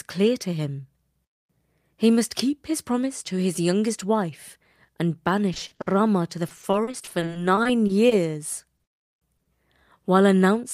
clear to him. He must keep his promise to his youngest wife and banish Rama to the forest for nine years while announcing